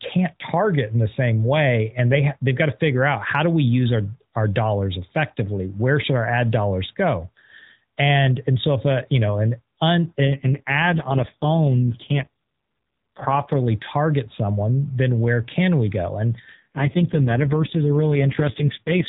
can't target in the same way, and they ha- they've got to figure out how do we use our our dollars effectively? Where should our ad dollars go? And and so if a you know an un, an ad on a phone can't properly target someone, then where can we go? And I think the metaverse is a really interesting space